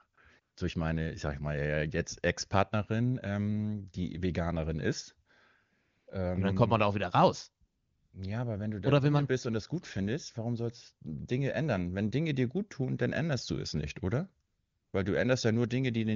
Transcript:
Durch meine, ich sag mal äh, jetzt Ex-Partnerin, ähm, die Veganerin ist. Ähm, Und dann ähm, kommt man da auch wieder raus. Ja, aber wenn du da Oder wenn man bist und das gut findest, warum sollst du Dinge ändern? Wenn Dinge dir gut tun, dann änderst du es nicht, oder? Weil du änderst ja nur Dinge, die dir